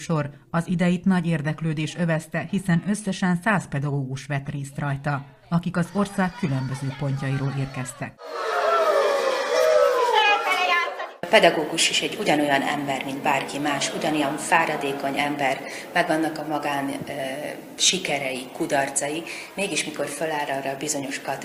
sor. Az ideit nagy érdeklődés övezte, hiszen összesen 100 pedagógus vett részt rajta, akik az ország különböző pontjairól érkeztek. A pedagógus is egy ugyanolyan ember, mint bárki más, ugyanilyen fáradékony ember, meg vannak a magán ö, sikerei, kudarcai, mégis mikor feláll arra a bizonyos